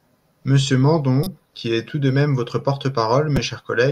Monsieur Mandon qui est tout de même votre porte-parole, mes chers collègues,